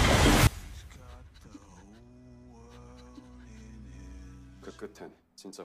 그 끝엔 진짜